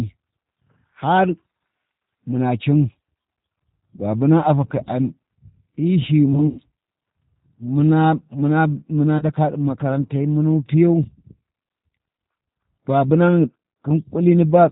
har muma cin babunan a fakhi-aa-hyi Shimun, muna-muna-muna naka ɗi makaranai, munu piyau, babunan khin kulini ba